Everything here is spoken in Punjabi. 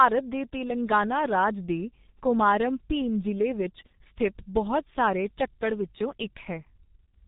ਭਾਰਤ ਦੇ ਤੇਲੰਗਾਨਾ ਰਾਜ ਦੇ ਕੋਮਾਰਾਮ ਭੀਮ ਜ਼ਿਲ੍ਹੇ ਵਿੱਚ ਸਥਿਤ ਬਹੁਤ ਸਾਰੇ ਝੱਖੜ ਵਿੱਚੋਂ ਇੱਕ ਹੈ।